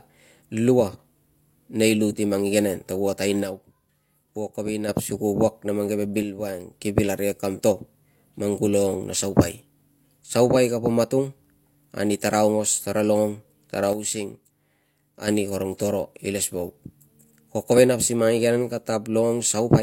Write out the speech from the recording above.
lu ua nei lu ti mang igenen ta kuo tainau, kuo kovek i nap si ku wuak na mang keve bil voiang ki vil arikek kam to man ku longong a saupai. Saupai kapo matung ani tara aungos tara longong, tara using ani karong to ro ilesvauk. Ko kovek i mang sikei a igene ka tav longong saupai